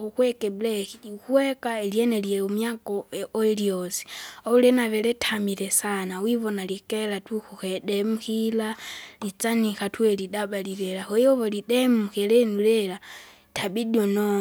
ukukweka ibreki, jikweka ilyene lyeumyako eulyosi au ulinave litamile sana, wivona likela tuku ukedemkila, litsanyika tu ilidaba lilela kwahiyo uvulidemke, ilinu lila, itabidi unongi,